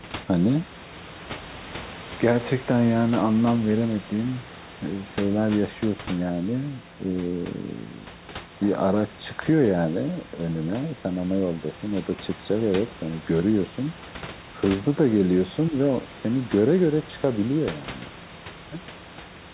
Hani Gerçekten yani anlam veremediğim e, şeyler yaşıyorsun yani. Ee, bir araç çıkıyor yani önüne. Sen ana yoldasın, o da çıkacak evet. Hani görüyorsun. Hızlı da geliyorsun ve o seni göre göre çıkabiliyor yani.